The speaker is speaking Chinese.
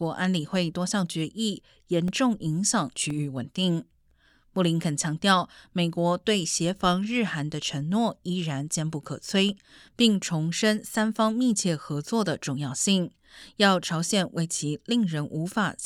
国安理会多项决议，严重影响区域稳定。布林肯强调，美国对协防日韩的承诺依然坚不可摧，并重申三方密切合作的重要性，要朝鲜为其令人无法